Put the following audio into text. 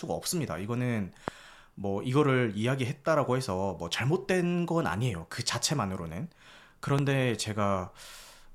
수가 없습니다. 이거는 뭐 이거를 이야기했다라고 해서 뭐 잘못된 건 아니에요. 그 자체만으로는. 그런데 제가